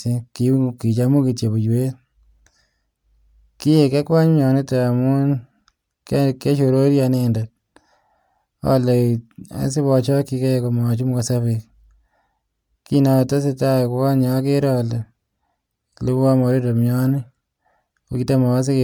chito kimnyanii ...konpaoishani